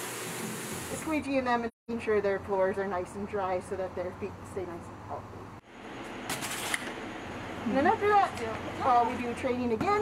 squeegeeing them and making sure their floors are nice and dry so that their feet stay nice and healthy. And then after that, uh, we do training again